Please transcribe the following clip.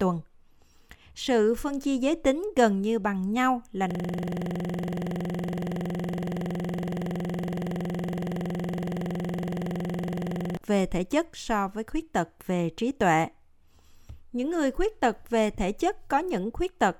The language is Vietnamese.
tuần. Sự phân chia giới tính gần như bằng nhau là tật về thể chất so với khuyết tật về trí tuệ. Những người khuyết tật về thể chất có những khuyết tật